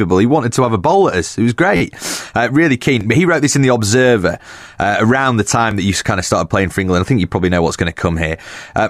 He wanted to have a bowl at us. It was great, uh, really keen. But he wrote this in the Observer uh, around the time that you kind of started playing for England. I think you probably know what's going to come here. Uh,